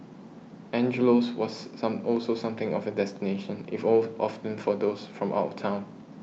Angelo's was some also something of a destination if of often for those from out of town